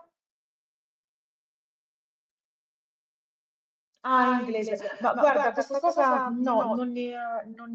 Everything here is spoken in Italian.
Ah, in inglese. Ma guarda, questa cosa no, non ne, non ne